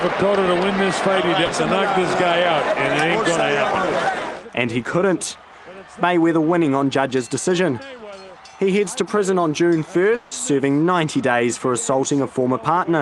for Cotto to win this fight, he'd have to knock this guy out, and it ain't gonna happen. And he couldn't. Mayweather winning on judge's decision. He heads to prison on June 1st, serving 90 days for assaulting a former partner.